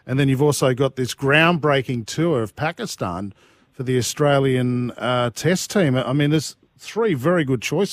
And then you've also got this groundbreaking tour of Pakistan for the Australian uh, Test team. I mean, there's three very good choices